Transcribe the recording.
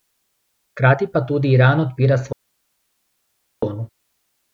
Hkrati pa tudi Iran odpira svoje Londonu.